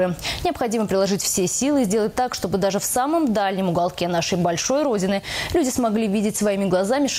Необходимо приложить все силы и сделать так, чтобы даже в самом дальнем уголке нашей большой родины люди смогли видеть своими глазами